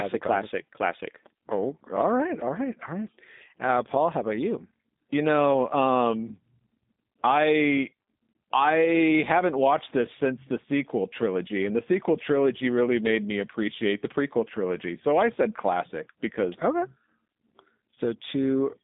classic, classic, classic. Oh, all right, all right, all right. Uh, Paul, how about you? You know, um, I I haven't watched this since the sequel trilogy, and the sequel trilogy really made me appreciate the prequel trilogy. So I said classic because okay. So two